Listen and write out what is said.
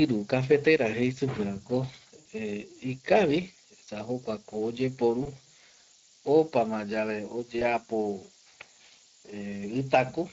kafetera jei supe vako ikavi, esa jokuako oyeporu opama yave oyeapo itaku